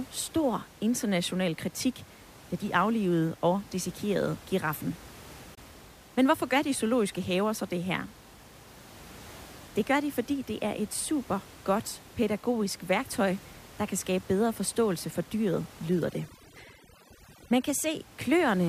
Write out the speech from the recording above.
stor international kritik, da de aflivede og dissekerede giraffen. Men hvorfor gør de zoologiske haver så det her? Det gør de, fordi det er et super godt pædagogisk værktøj, der kan skabe bedre forståelse for dyret, lyder det. Man kan se kløerne,